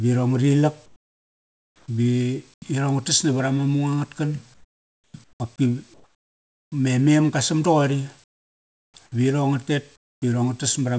Ba irong ngari ilak. Ba i, irong nga tas navarama mung angat kan. Opki me mem qa sam doqori virong nga tet ba irong nga tas marama